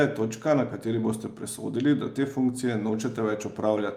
je točka, na kateri boste presodili, da te funkcije nočete več opravljati?